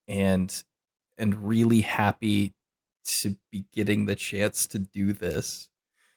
and and really happy to be getting the chance to do this.